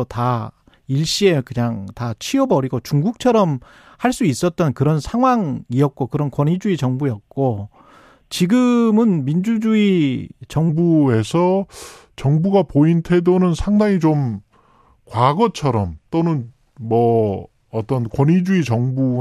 다 일시에 그냥 다 치워버리고 중국처럼 할 수 있었던 그런 상황이었고 그런 권위주의 정부였고 지금은 민주주의 정부에서 정부가 보인 태도는 상당히 좀 과거처럼 또는 뭐 어떤 권위주의 정부나